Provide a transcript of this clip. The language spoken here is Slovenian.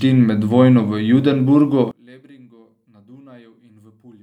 med vojno v Judenburgu, Lebringu, na Dunaju in v Pulju.